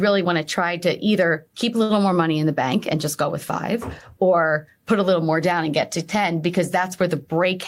really want to try to either keep a little more money in the bank and just go with 5 or put a little more down and get to 10 because that's where the break